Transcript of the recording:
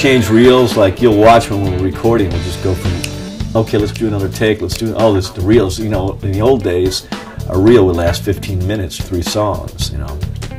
change reels, like you'll watch when we're recording, we'll just go from okay, let's do another take, let's do, oh, this, the reels, you know, in the old days, a reel would last 15 minutes, three songs, you know.